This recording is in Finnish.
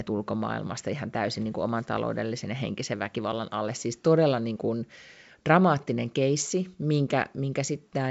ulkomaailmasta ihan täysin niin kuin oman taloudellisen ja henkisen väkivallan alle. Siis todella niin kuin dramaattinen keissi, minkä, minkä sitten nämä